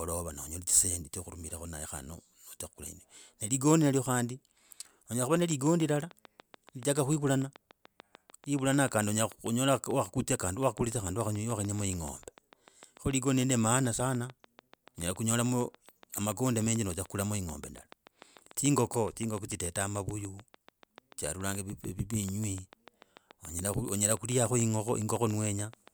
amukolova nonyola tsisendi tsya kurumirako naye hano notsya kukulanya. Ligondi nalyo khandi onyela kuvaa nelikandi ulala, lijaga kwivulana, livulana kandi onyela kunyola wakatutsia. Kandi wakakutsa kandi wakainamo eng’ombe, kho likandi lili nende maana sana oo, onyela kunyolamo amakondi menji nodzia kulamo eng’ombe endala. Tsingoko tsiteta mavuyu charulanga vipi, vipinywi, onyela kuliako engoko ne wenya